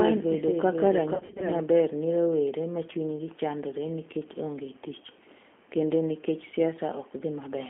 Wine osebedo kaka ranyisi maber ne rowere ma chunygi chandore nikech onge tich, kendo nikech siasa ok dhi maber.